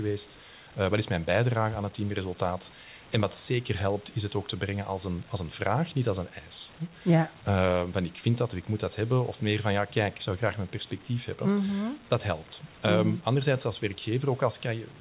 geweest? Eh, wat is mijn bijdrage aan het teamresultaat? En wat zeker helpt, is het ook te brengen als een, als een vraag, niet als een eis. Hè. Ja. Ehm, van ik vind dat, of ik moet dat hebben. Of meer van, ja, kijk, ik zou graag mijn perspectief hebben. Mhm. Dat helpt. Mhm. Ehm, anderzijds, als werkgever, ook als kan je,